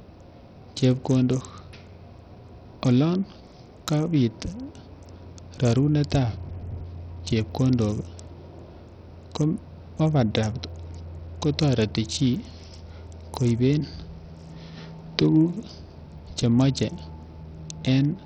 chepkondok. Olon kapit rorunetab chepkondok ko overdraft kotoreti chii koiben tukuk chemoche en